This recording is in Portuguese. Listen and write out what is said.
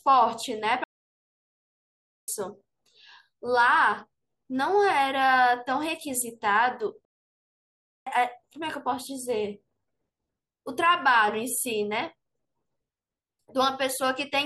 transporte, né, para Isso. Lá não era tão requisitado a- como é que eu posso dizer? O trabalho em si, né? de uma pessoa que tem